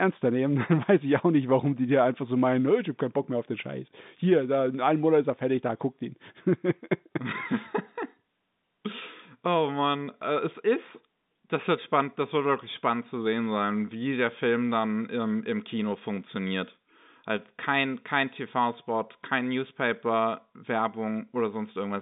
ernster nehmen, dann weiß ich auch nicht, warum die dir einfach so meinen, oh, ich hab keinen Bock mehr auf den Scheiß. Hier, da, in einem Monat ist er fertig, da, guckt ihn. Oh Mann, äh, es ist, das wird spannend, das wird wirklich spannend zu sehen sein, wie der Film dann im, im Kino funktioniert. Halt kein, kein TV-Spot, kein Newspaper-Werbung oder sonst irgendwas.